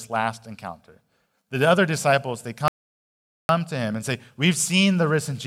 last encounter. The other disciples, they come to him and say, We've seen the risen